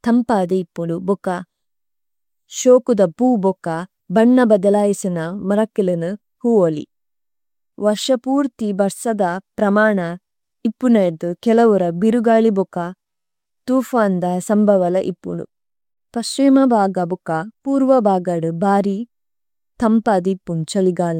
ഥമ്പദി ഇപുനു ബുക്ക। ശോകുദ പൂ ബുക്ക, ബന്ന ബദലൈസുന മരകിലുനു കുഓലി। വര്സപുര്ഥി ബര്സദ പ്രമാന, ഇപുനു ഇദ്ദു കേലൌര ബിരുഗലി ബുക്ക। തുഫന്ദ സമ്ബവല ഇപുനു। അശ്വിമ ബഗ ബുക്ക, പുര്വ ബഗദു ബാരി, ഥമ്പദി പുന്ഛലി ഗാലി।